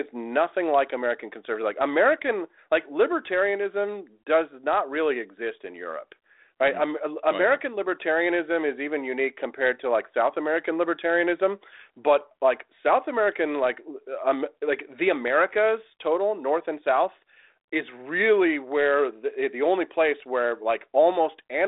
is nothing like American conservatism. Like American, like libertarianism does not really exist in Europe right? Um, American libertarianism is even unique compared to like South American libertarianism, but like South American, like um, like the Americas total, North and South, is really where the, eh, the only place where like almost